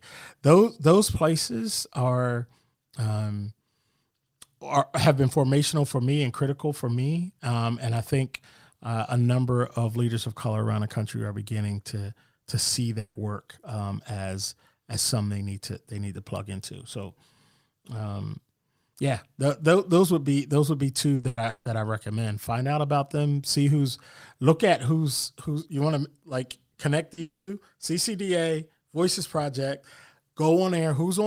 those those places are. Um, are, have been formational for me and critical for me. Um, and I think uh, a number of leaders of color around the country are beginning to to see that work um, as as some they need to they need to plug into. So um, yeah, th- th- those would be those would be two that I that I recommend. Find out about them, see who's look at who's who's you want to like connect these two CCDA Voices Project. Go on there. Who's on